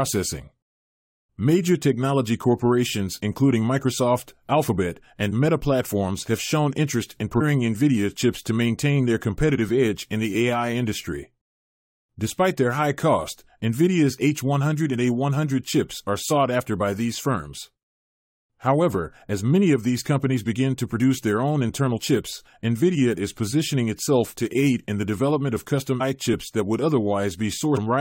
processing. Major technology corporations, including Microsoft, Alphabet, and Meta Platforms, have shown interest in procuring NVIDIA chips to maintain their competitive edge in the AI industry. Despite their high cost, NVIDIA's H100 and A100 chips are sought after by these firms. However, as many of these companies begin to produce their own internal chips, NVIDIA is positioning itself to aid in the development of custom AI chips that would otherwise be sourced from